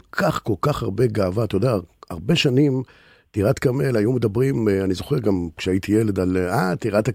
כך כל כך הרבה גאווה, אתה יודע, הרבה שנים טירת כרמל, היו מדברים, uh, אני זוכר גם כשהייתי ילד על, אה, ah, טירת